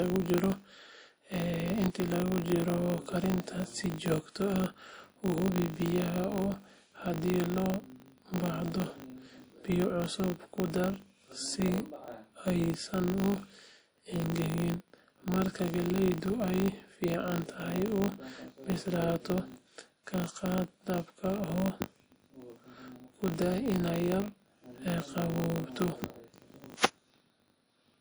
si joogto ah u hubi biyaha oo haddii loo baahdo, biyo cusub ku dar si aysan u engegin. Marka galleydu ay si fiican u bislaato, ka qaad dabka oo u daa inay yara qaboojiso.